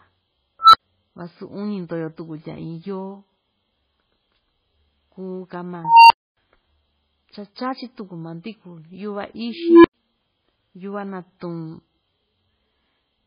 vasu uñi ndoyo tukutya iin yoo kuu‑ka maa, cha‑chachi tuku maa‑ndi kuu yuva yuva natuun,